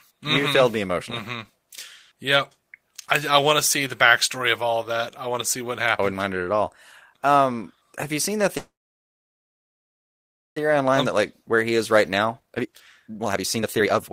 You mm-hmm. failed me emotionally. Mm-hmm. Yep. I, I want to see the backstory of all of that. I want to see what happened. I wouldn't mind it at all. Um, have you seen the theory online um, that like where he is right now? Have you? Well, have you seen the theory of